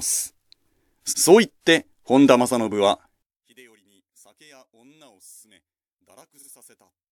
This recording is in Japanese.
すそう言って本田正信は秀頼に酒や女を勧め堕落させた